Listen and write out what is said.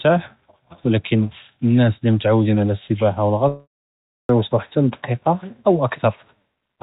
ולכין אלנאס אללי מתעודין עלא אלסباحה ו יקדרו יוסלו חתה לדקיקא אוא אכתר،